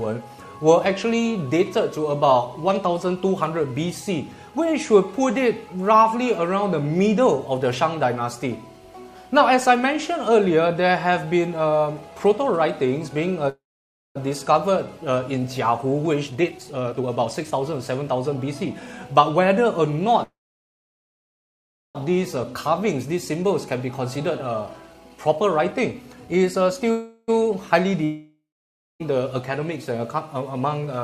were actually dated to about 1200 BC, which would put it roughly around the middle of the Shang dynasty. Now, as I mentioned earlier, there have been uh, proto-writings being uh, discovered uh, in Jiahu, which dates uh, to about 6,000 7,000 BC. But whether or not these uh, carvings, these symbols can be considered uh, proper writing, is uh, still highly the academics uh, among uh,